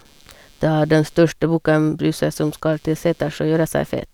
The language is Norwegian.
Det er den største bukken Bruse, som skal til seters og gjøre seg fet.